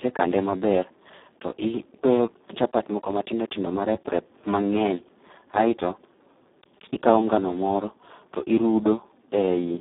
isekande maber, to igoyo chapat moko matindotindo mareprep mang'eny, aeto ikao ngano moro to irudo ei